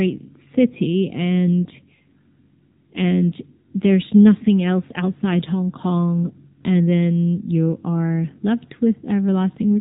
great city and and there's nothing else outside Hong Kong and then you are left with everlasting